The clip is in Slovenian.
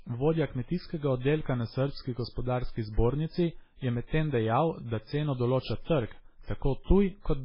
vodja kmetijskega oddelka na srbski Gospodarski zbornici, je medtem dejal, da ceno določa trg, tako tuj kot